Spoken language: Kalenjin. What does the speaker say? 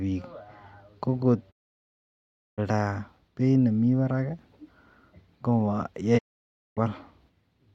bik kokotkialda Beit nemii Barak kamayale